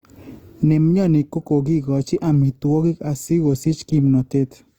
Nemyoni kokokikochi amitwokik asogosich kimnatet